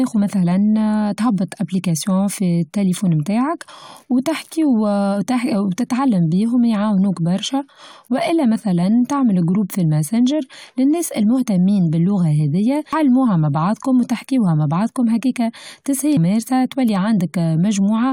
تاخد مثلا تهبط ابليكاتسيو في التليفون بتاعك وتحكي وتتعلم بيهم يعاونوك برشا والا مثلا تعمل جروب في الماسنجر للناس المهتمين باللغة هاذيا تتعلموها مع بعضكم وتحكيوها مع بعضكم هاكاكا تسهل الممارسة تولي عندك مجموعة